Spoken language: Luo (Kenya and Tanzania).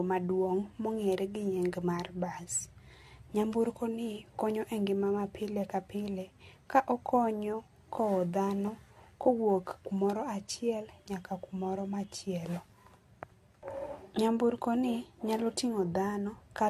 maduong mongere gi nying mar bus. Nyamburko ni konyo e ngima ma pile ka pile ka okonyo kowo dhano kowuok kumoro achiel nyaka kumoro machielo. Nyamburko ni nyalo tingo dhano